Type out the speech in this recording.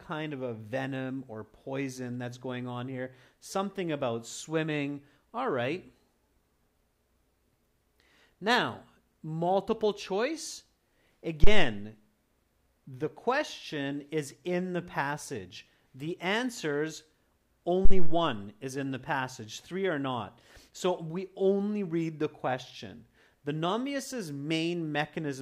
kind of a venom or poison that's going on here, something about swimming. All right. Now, multiple choice. Again, the question is in the passage. The answers, only one is in the passage, three are not. So we only read the question the Nomeus' main mechanism